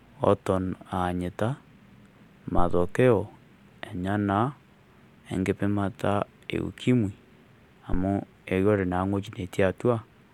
otoon anyitaa matokeo enya naa enkipimata e ukimwii, amu ekore na wueji natii atua